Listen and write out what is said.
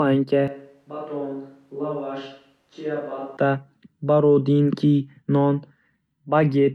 Buxanka, baton, lavash, chiabatta, borodinskiy non, baget,